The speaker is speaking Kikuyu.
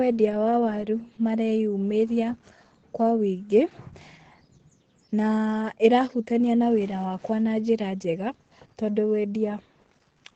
wendia wa waru mareyumĩria kwa ũingĩ, na ĩrahutania na wĩra wakwa na njĩra njega, tondũ wendia